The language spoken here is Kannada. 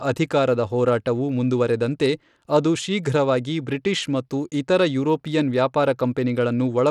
ಅಧಿಕಾರದ ಹೋರಾಟವು ಮುಂದುವರೆದಂತೆ ಅದು ಶೀಘ್ರವಾಗಿ ಬ್ರಿಟಿಷ್ ಮತ್ತು ಇತರ ಯುರೋಪಿಯನ್ ವ್ಯಾಪಾರ ಕಂಪನಿಗಳನ್ನು